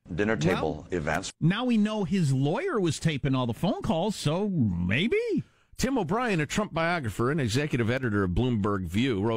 dinner table well, events. Now we know his lawyer was taping all the phone calls, so maybe. Tim O'Brien, a Trump biographer and executive editor of Bloomberg View, wrote